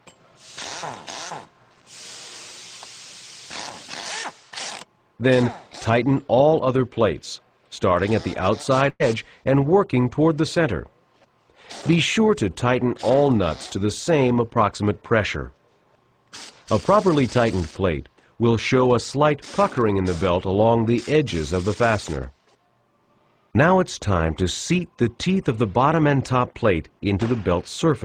Then tighten all other plates, starting at the outside edge and working toward the center. Be sure to tighten all nuts to the same approximate pressure. A properly tightened plate will show a slight puckering in the belt along the edges of the fastener. Now it's time to seat the teeth of the bottom and top plate into the belt surface.